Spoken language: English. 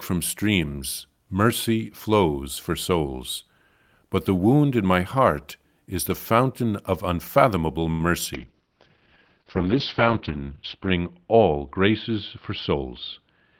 from streams, mercy flows for souls. But the wound in my heart is the fountain of unfathomable mercy. From this fountain spring all graces for souls.